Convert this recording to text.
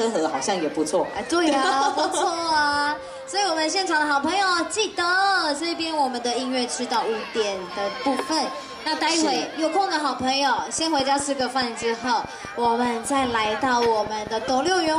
河好像也不错，哎，对呀，不错啊，所以我们现场的好朋友记得这边我们的音乐吃到五点的部分，那待会有空的好朋友先回家吃个饭之后，我们再来到我们的斗六圆